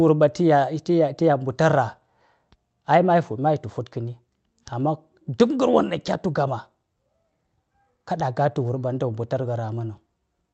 wurɓa tə ya mbu tar rah ai mayitu fud ƙən amma duk ngər won ɗan kye tu gama kaɗa a ga tu wurɓa ngənta wo mbutar nga rah mə nən,